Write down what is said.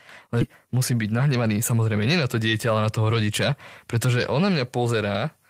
Lenže musím byť nahnevaný, samozrejme nie na to dieťa, ale na toho rodiča, pretože on na mňa pozerá